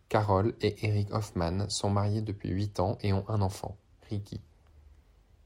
Carol et Eric Hoffman sont mariés depuis huit ans et ont un enfant, Ricky.